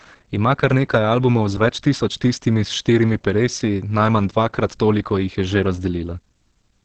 Ima kar nekaj albumov z več tisoč tistimi s štirimi peresi, najmanj dvakrat toliko jih je že razdelila.